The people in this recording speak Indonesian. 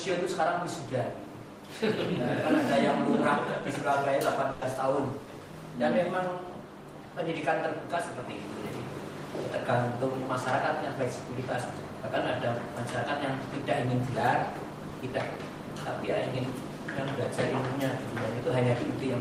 itu sekarang sudah. Nah, Karena kan ada yang murah di Surabaya 18 tahun dan memang pendidikan terbuka seperti itu jadi tergantung yang fleksibilitas bahkan ada masyarakat yang tidak ingin gelar tidak tapi ya ingin yang belajar ilmunya dan itu hanya diikuti yang